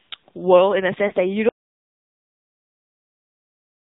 world in the sense that you don't